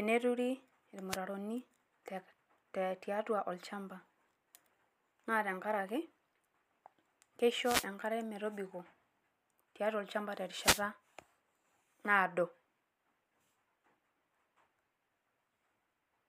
Teneturi ilmutaroni tiatua olchamba naa tenkaraki keisho enkare metobiko tiatua olchamba terishata naado.